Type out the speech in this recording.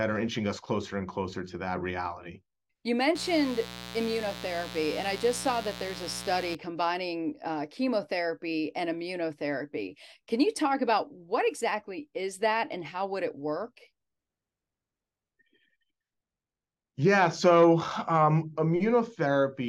that are inching us closer and closer to that reality. You mentioned immunotherapy, and I just saw that there's a study combining uh, chemotherapy and immunotherapy. Can you talk about what exactly is that and how would it work? Yeah, so um, immunotherapy